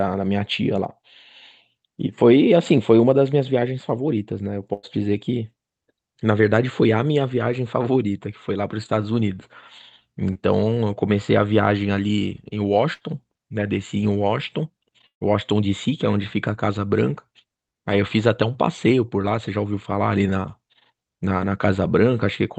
da, da minha tia lá. E foi, assim, foi uma das minhas viagens favoritas, né? Eu posso dizer que, na verdade, foi a minha viagem favorita, que foi lá para os Estados Unidos. Então, eu comecei a viagem ali em Washington, né? Desci em Washington, Washington DC, que é onde fica a Casa Branca. Aí eu fiz até um passeio por lá, você já ouviu falar ali na, na, na Casa Branca? Acho que com